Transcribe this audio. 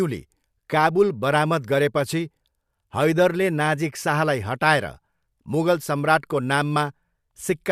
काबुल बरामद गरेपछि हैदरले नाजिक शाहलाई हटाएर मुगल सम्राटको नाममा सिक्का